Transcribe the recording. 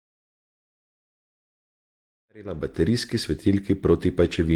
Počasi sta se obrnila in usmerila baterijski svetilki proti pajčevini.